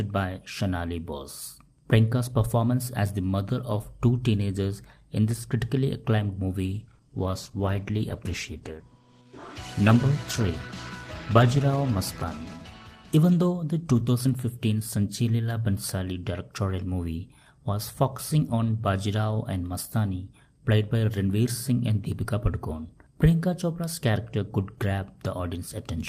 by Shonali Bose. Priyanka's performance as the mother of two teenagers in this critically acclaimed movie was widely appreciated. Number 3 Bajirao Mastani Even though the 2015 Sanjay Leela Bhansali directorial movie was focusing on Bajirao and Mastani played by Ranveer Singh and Deepika Padukone, Priyanka Chopra's character could grab the audience